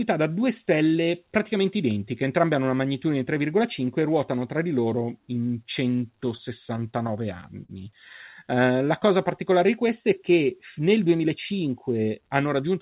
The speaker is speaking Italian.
da due stelle praticamente identiche, entrambe hanno una magnitudo di 3,5 e ruotano tra di loro in 169 anni. Eh, la cosa particolare di queste è che nel 2005 hanno raggiunto